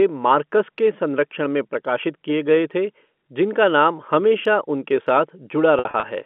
Marcus के संरक्षण में प्रकाशित किए गए थे, जिनका नाम हमेशा उनके साथ जुड़ा रहा है।